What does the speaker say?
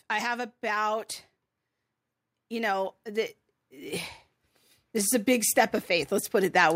i have about you know the this is a big step of faith. Let's put it that